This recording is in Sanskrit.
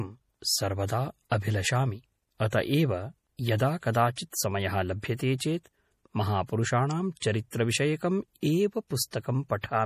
सर्वदा अभिलषामि अत एव यदा कदाचित् समयः लभ्यते चेत् महापुरुषाणां चरित्रविषयकम् एव पुस्तकं पठामि